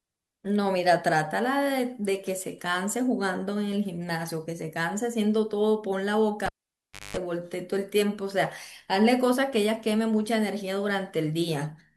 No, mira, trátala de, de que se canse jugando en el gimnasio, que se canse haciendo todo, pon la boca voltee todo el tiempo, o sea, hazle cosas que ella queme mucha energía durante el día,